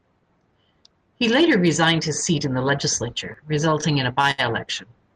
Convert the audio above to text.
He later resigned his seat in the legislature, resulting in a by-election.